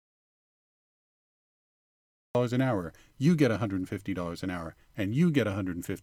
an hour, you get $150 an hour, and you get $150